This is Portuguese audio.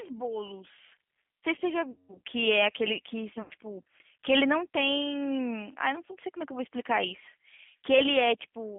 bolos. Não sei se você já viu, que é aquele que são, tipo, que ele não tem. Ah, eu não sei como é que eu vou explicar isso. Que ele é, tipo,